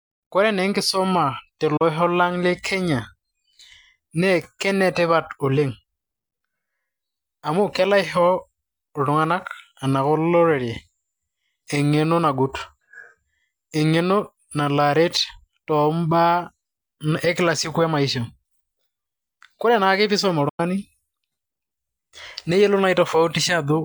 Koree naa enkisuma tele osho lang le Kenya naa kenetipat oleng amu kelo aisho iltung'anak enaa kolorere eng'eno nagut. Eng'eno nalo aret too baa ekilasiku emaisha. Koree naake peisum oltung'ani neyolou naa aitofautisha ajo